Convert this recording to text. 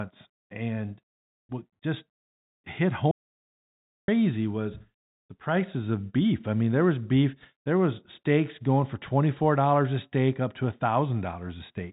and what just hit home crazy was the prices of beef. I mean, there was beef, there was steaks going for $24 a steak up to $1,000 a steak.